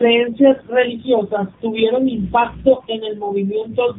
creencias religiosas tuvieron impacto en el movimiento